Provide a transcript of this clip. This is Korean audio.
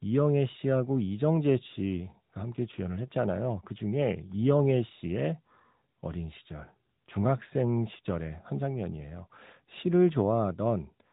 이영애 씨하고 이정재 씨가 함께 주연을 했잖아요. 그 중에 이영애 씨의 어린 시절, 중학생 시절의 한 장면이에요. 시를 좋아하던